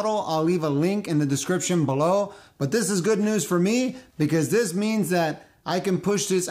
I'll leave a link in the description below. But this is good news for me because this means that I can push this